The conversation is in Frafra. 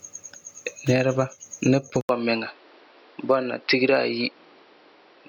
nɛreba ni pu bamiŋa bɔna tigers ayi,